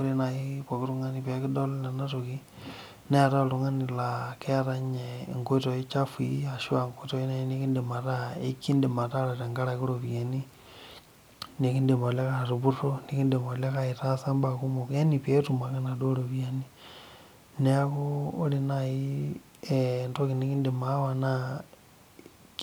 ore naaji pooki tung'ani peekidol ena toki neetai oltung'ani laaa keeta ninye inkoitoi chafui ashu ekindiim ataara renkaraki iropiyiani nikidim olikae atupuro yaani peetum akw inaduo ropiyiani neeku ore naai entoki nikindim aawa naa